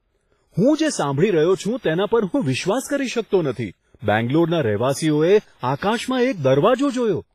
હું જે સાંભળી રહ્યો છું તેના પર હું વિશ્વાસ કરી શકતો નથી! બેંગ્લોરના રહેવાસીઓએ આકાશમાં એક દરવાજો જોયો!